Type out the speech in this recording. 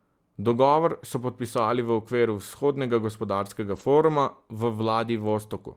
Dogovor so podpisali v okviru Vzhodnega gospodarskega foruma v Vladivostoku.